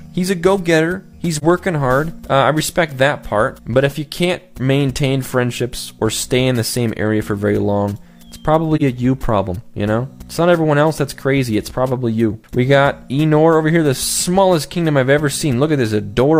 He's a go getter, he's working hard. Uh, I respect that part. But if you can't maintain friendships or stay in the same area for very long, it's probably a you problem, you know? It's not everyone else that's crazy, it's probably you. We got Enor over here, the smallest kingdom I've ever seen. Look at this adorable